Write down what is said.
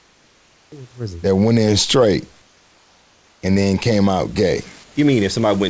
That went in straight and then came out gay. You mean if somebody went to prison